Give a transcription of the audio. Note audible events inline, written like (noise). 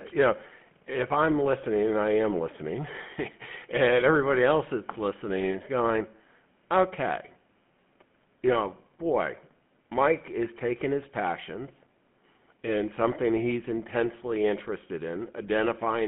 you know if I'm listening, and I am listening, (laughs) and everybody else that's listening is going, okay, you know, boy, Mike is taking his passions and something he's intensely interested in, identifying